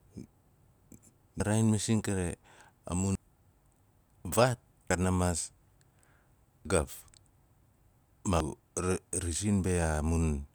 raain masing kare, a mun vaat kana maas lagaf